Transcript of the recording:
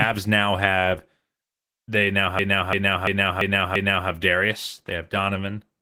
Cavs now have they now have Darius, they have Donovan,